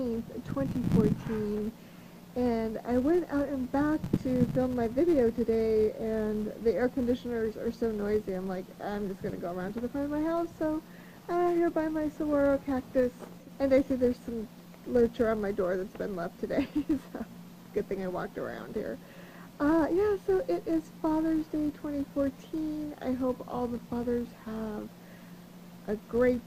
15th, 2014. And I went out and back to film my video today, and the air conditioners are so noisy. I'm like, I'm just going to go around to the front of my house. So I'm out here by my saguaro cactus, and I see there's some literature on my door that's been left today. so good thing I walked around here. Uh, yeah, so it is Father's Day 2014. I hope all the fathers have a great